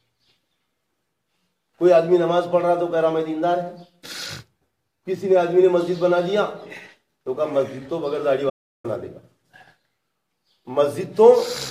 कोई आदमी नमाज पढ़ रहा तो कह रहा मैं दीनदार है किसी ने आदमी ने मस्जिद बना दिया तो कहा मस्जिद तो बगैर दाढ़ी वाला बना देगा मस्जिद तो